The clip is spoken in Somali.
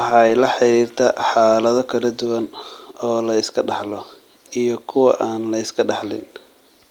waxay la xiriirtaa xaalado kala duwan oo la iska dhaxlo iyo kuwa aan la iska dhaxlin.